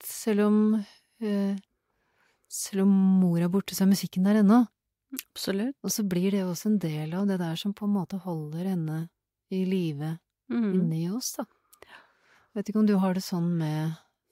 selv om eh, Selv om mor er borte, så er musikken der ennå. Absolutt. Og så blir det også en del av det der som på en måte holder henne i live mm. Mm-hmm. inni oss, da. Vet ikke om du har det sånn med,